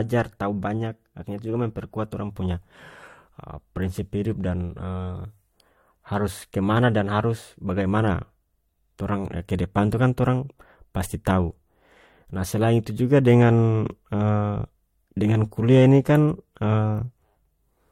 blajar tau banyak akirnya juga memperkuat torang punya prinsip hidup dan harus kemana dan harus bagaimana torang kedepan tu kan torang pasti tau nah selain itu juga dengan dengan kuliah ini kan